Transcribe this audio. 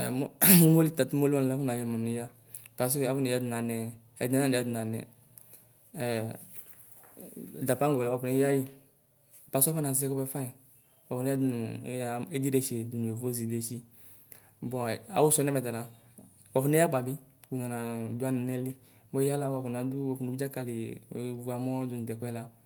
Ɛ''hm''umoli tatumoli wani mua afɔnayɔmɛ noya? Pasee afɔneyɔ du nanɛɛ ɛdini aneyɔ du nanɛ. Ɛdapaŋgo la wuafoneyɔyi pasee afɔna ʒiɣa bafa mɛ wueyɔdunu ɩɣaɛ edidetsie dunu yovoʒidetsi. Bua awusɛ nɛmɛ tala wuafoneya akpabi wunanaa duanɛ nayili. Wueyɔla wuafɔnadu wuafonewu dzakali. wuevu amɔɔ dunu tɛkuɛ la